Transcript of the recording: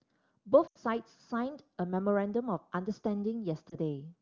both sides signed a memorandum of understanding yesterday